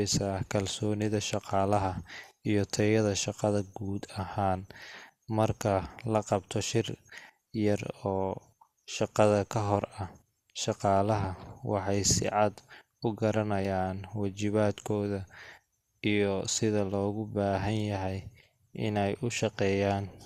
kordhisaa kalsoonida shaqaalaha iyo tayada shaqada guud ahaan. Marka la qabto shir yar oo shaqada ka hor ah, shaqaalaha waxay si cad u garanayaan waajibaadkooda iyo sida loogu baahan yahay inay u shaqeeyaan